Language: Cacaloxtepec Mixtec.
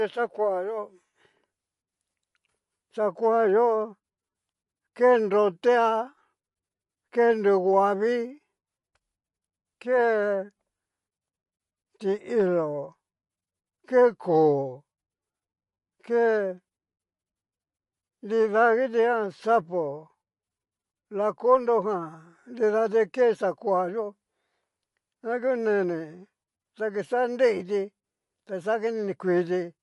xakuayo xakuayó ke nrotia, ke nrohuavii, ke ti'ilo, ke koo nida kitijan sapo lakon nrojan, nridati ke sakua yó na ku neni ta kixa nreiti, ta kixa kininuiti